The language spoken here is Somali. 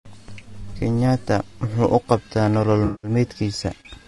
kenyatta muxuu u qabtaa nolol maalmeedkiisa